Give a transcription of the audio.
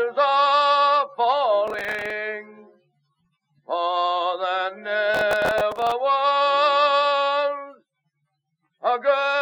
are falling.